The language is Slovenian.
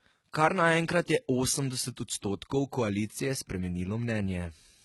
Kar naenkrat je osemdeset odstotkov koalicije spremenilo mnenje.